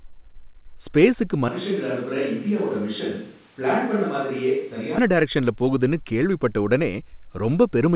ஸ்பேஸுக்கு மனுஷங்கள அனுப்புற இந்தியாவோட மிஷன், பிளான் பண்ண மாதிரியே சரியான டைரக்ஷன்ல போகுதுன்னு கேள்விப்பட்ட உடனே ரொம்பப் பெருமையா